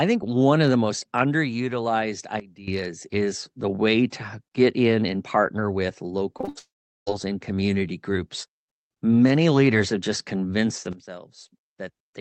I think one of the most underutilized ideas is the way to get in and partner with local schools and community groups. Many leaders have just convinced themselves that they can't